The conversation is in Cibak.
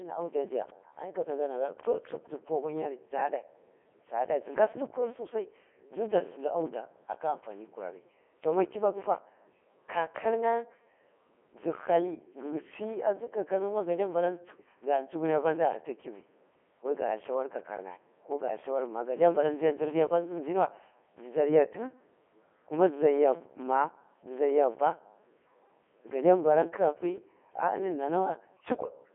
ni auda diya jap u akwa nyari kil ja de, ja de ji nga sidakur ah ri sosai dun dar zadi auda aka anbarni kur ah ri toh amma kibaku fah kakar nye is halli, ngi gi si agi kakar ye ma ka de ta nbara tsukuni, ka tsukuni apa da fig kivi wai ga thbawar kakar nye ko ga thlawar ma ka de ta nbara nji apa ti ji njii ni wey ji jay a tin ye kuma ji jay a ma, kuma ji ja ye ba kada nbera gire apir ab ini nanawe